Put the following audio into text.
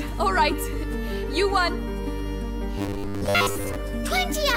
all right. You won. Yes, 20